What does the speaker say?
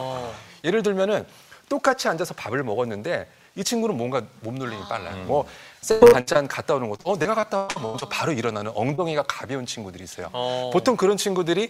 아. 예를 들면은 똑같이 앉아서 밥을 먹었는데 이 친구는 뭔가 몸놀림이 아. 빨라요. 음. 뭐 셀프 음. 반찬 갔다 오는 것도 어, 내가 갔다 올게 먼저 아. 바로 일어나는 엉덩이가 가벼운 친구들이 있어요. 어. 보통 그런 친구들이